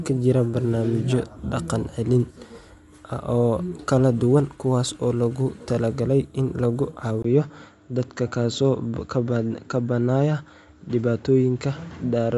ka jira barnaamijyo dhaqan-celin oo kala duwan kuwaas oo loogu talagalay in lagu caawiyo dadka ka soo kabanaya dhibaatooyinka